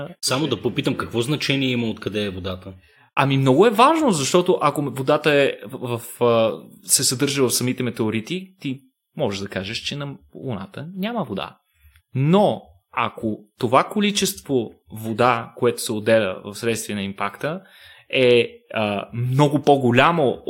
Само да попитам, какво значение има откъде е водата? Ами много е важно, защото ако водата е в, в, се съдържа в самите метеорити, ти можеш да кажеш, че на Луната няма вода. Но ако това количество вода, което се отделя в следствие на импакта, е а, много по-голямо